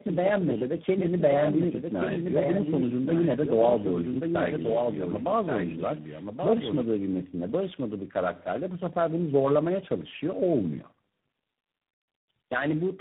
ilkesi bulup metni beğenmese de kendini beğendiğini ikna ediyor. Bunun sonucunda yine de doğal bir oyunculuk sergileyebiliyor. Ama bazı oyuncular barışmadığı bir metinde, barışmadığı bir karakterle bu sefer bunu zorlamaya çalışıyor, olmuyor. Yani bu